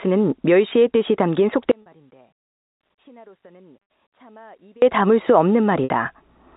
쓰는 멸시의 뜻이 담긴 속된 담을 수 없는 말이다.